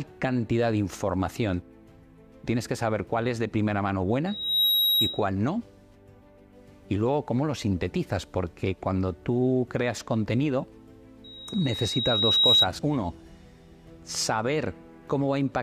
cantidad de información. Tienes que saber cuál es de primera mano buena y cuál no. Y luego cómo lo sintetizas, porque cuando tú creas contenido necesitas dos cosas. Uno, saber cómo va a